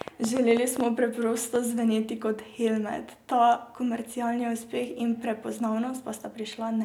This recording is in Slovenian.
Želeli smo preprosto zveneti kot Helmet, ta komercialni uspeh in prepoznavnost pa sta prišla